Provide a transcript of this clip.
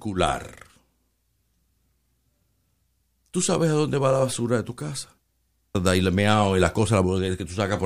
circular. Tú sabes a dónde va la basura de tu casa. mierda y el meao y las cosas que tú sacas por